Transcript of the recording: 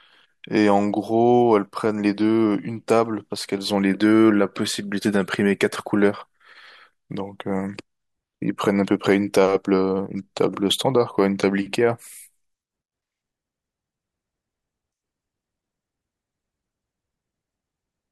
Et en gros, elles prennent les deux une table parce qu'elles ont les deux la possibilité d'imprimer quatre couleurs. Donc euh, ils prennent à peu près une table, euh, une table standard quoi, une table Ikea.